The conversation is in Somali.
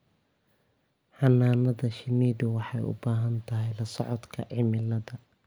Xannaanada shinnidu waxay u baahan tahay la socodka cimilada.